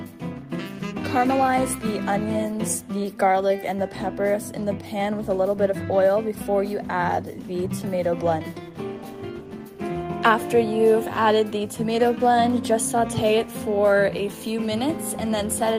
Caramelize the onions, the garlic, and the peppers in the pan with a little bit of oil before you add the tomato blend. After you've added the tomato blend, just saute it for a few minutes and then set it